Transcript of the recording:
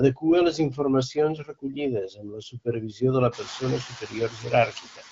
Adequa les informacions recollides, amb la supervisió de la persona superior jeràrquica.